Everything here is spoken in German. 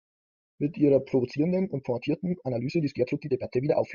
Mit ihrer provozierenden und pointierten Analyse ließ Gertraud die Debatte wieder